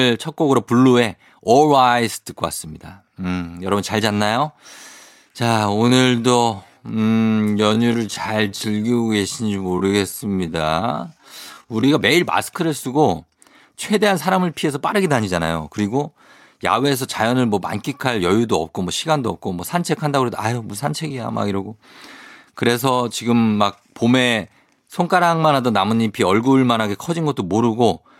첫 곡으로 블루의 All Rise 듣고 왔습니다. 음, 여러분 잘 잤나요? 자, 오늘도, 음, 연휴를 잘 즐기고 계신지 모르겠습니다. 우리가 매일 마스크를 쓰고 최대한 사람을 피해서 빠르게 다니잖아요. 그리고 야외에서 자연을 뭐 만끽할 여유도 없고 뭐 시간도 없고 뭐 산책한다고 해도 아유, 뭐 산책이야 막 이러고. 그래서 지금 막 봄에 손가락만 하던 나뭇잎이 얼굴만하게 커진 것도 모르고